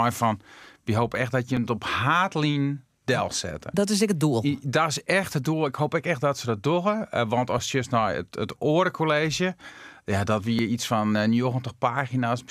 van, wie hoop echt dat je het op haatlin zetten. Dat is ik het doel. dat is echt het doel. Ik hoop echt dat ze dat doen. Eh, want als je naar het, Orencollege. Ja, dat wie iets van 90 eh, pagina's